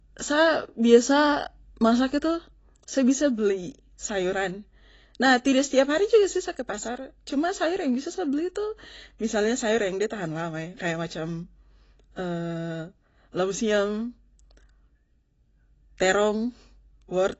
Sa biasa masak itu sa beli sayuran nah tidak setiap hari juga sih sa kepasar cuma sayur yang biasa sa beli itu misalnya sayur yang de tahan lama kaya macam labu siam terong